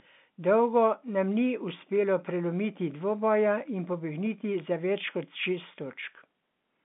Dolgo nam ni uspelo prelomiti dvoboja in pobegniti za več kot šest točk.